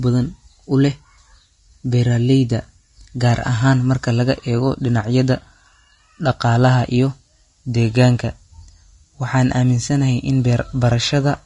badan u leh beeraleyda, gaar ahaan marka laga eego dhinacyada dhaqaalaha iyo deegaanka. Waxaan aaminsanahay in beerashada